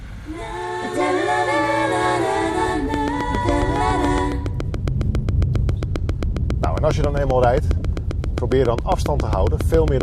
Nou, en als je dan eenmaal rijdt, probeer dan afstand te houden, veel meer